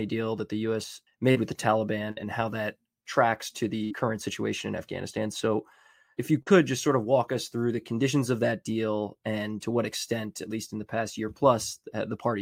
deal that the U.S. made with the Taliban and how that tracks to the current situation in Afghanistan. So, if you could just sort of walk us through the conditions of that deal and to what extent, at least in the past year plus, uh, the parties